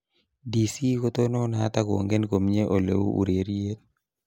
DC kotononat akongen komnye oleu ureriet .